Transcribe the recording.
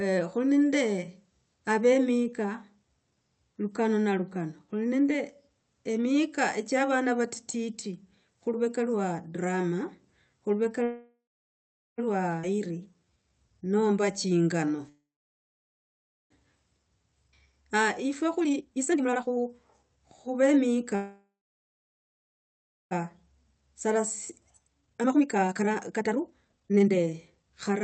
eeh, khuli nende ave mika lukano na lukano, khuli nende, emika cha avana vatiti khuluveka lwa drama, khuluveka lwa mashairi, nomba chingano. Aah yifwe khuli ise ndi mulala khuu khuve miika, saraa ss, amakhumikaa kara kataru, nende